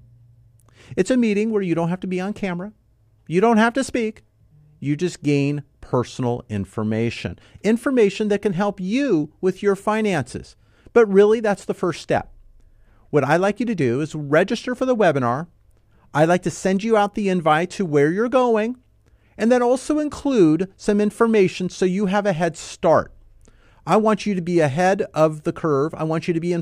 It's a meeting where you don't have to be on camera, you don't have to speak, you just gain personal information, information that can help you with your finances. But really, that's the first step. What I like you to do is register for the webinar. I like to send you out the invite to where you're going and then also include some information so you have a head start. I want you to be ahead of the curve. I want you to be in